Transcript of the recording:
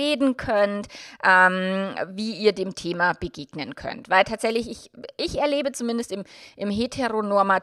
reden könnt, ähm, wie ihr dem Thema begegnen könnt. Weil tatsächlich, ich, ich erlebe zumindest im, im heteronormativen